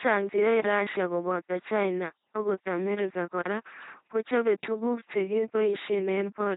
Chechang cheyae Russia kobotoo China ako Amerika koraa kochapee tukuk kekiboisyeen en